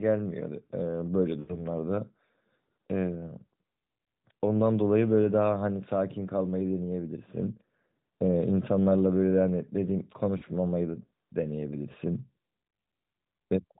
gelmiyor e, böyle durumlarda. E, Ondan dolayı böyle daha hani sakin kalmayı deneyebilirsin. Ee, insanlarla böyle hani dediğim konuşmamayı da deneyebilirsin. Ee,